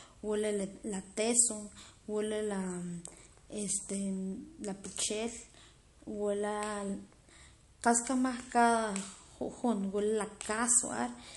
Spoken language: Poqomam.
wula la teso wula la este la pichel wula la qa'sa kamaj ju' jun wula la cazo ar